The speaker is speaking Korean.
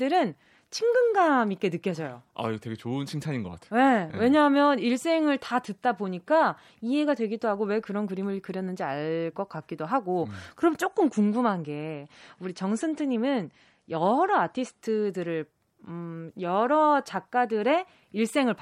친근감 있게 느껴져요. 아, 이거 되게 좋은 칭찬인 것 같아요. 네, 네, 왜냐하면 일생을 다 듣다 보니까 이해가 되기도 하고 왜 그런 그림을 그렸는지 알 것 같기도 하고. 음. 그럼 조금 궁금한 게 우리 정슨트님은 여러 아티스트들을 음, 여러 작가들의 일생을